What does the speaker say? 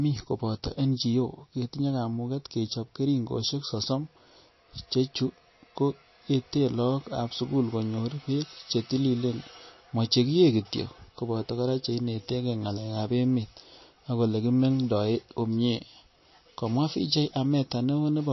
kopoto NGO ketinye kamuget kechop keringoshek sosom che chu ko ete lagok ap sugul konyor pek che tililen ma chekiee kityo koboto kora che inetekei ngalek ap emet ak ole kimengdoi komyee." komwaa Vijay Ameta neo nebo